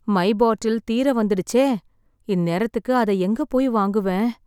My bottle தீர வந்துடுச்சே! இந்நேரத்துக்கு அத எங்க போய் வாங்குவேன்?